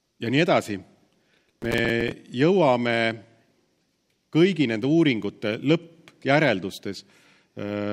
ja nii edasi, me jõuame kõigi nende uuringute lõppjäreldustes